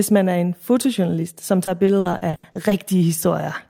hvis man er en fotojournalist, som tager billeder af rigtige historier.